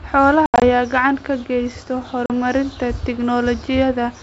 Xoolaha ayaa gacan ka geysta horumarinta tignoolajiyada